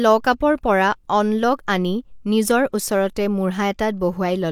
লকআপৰ পৰা অনলক আনি নিজৰ ওচৰতে মূঢ়া এটাত বহুৱাই